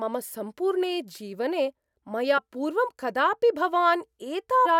मम सम्पूर्णे जीवने, मया पूर्वं कदापि भवान् एतावान् निराशः